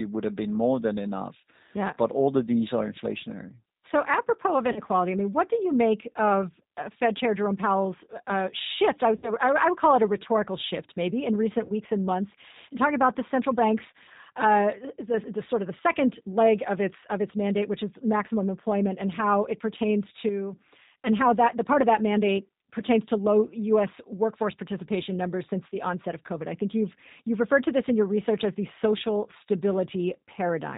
would have been more than enough. Yeah. But all of these are inflationary. So, apropos of inequality, I mean, what do you make of uh, Fed Chair Jerome Powell's uh, shift? I would I, would call it a rhetorical shift, maybe in recent weeks and months, and talking about the central bank's uh, the, the sort of the second leg of its of its mandate, which is maximum employment, and how it pertains to and how that the part of that mandate pertains to low U.S. workforce participation numbers since the onset of COVID. I think you've you've referred to this in your research as the social stability paradigm.